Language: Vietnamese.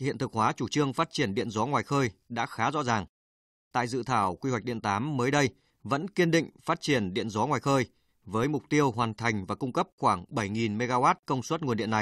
hiện thực hóa chủ trương phát triển điện gió ngoài khơi đã khá rõ ràng. Tại dự thảo quy hoạch điện 8 mới đây, vẫn kiên định phát triển điện gió ngoài khơi với mục tiêu hoàn thành và cung cấp khoảng 7.000 MW công suất nguồn điện này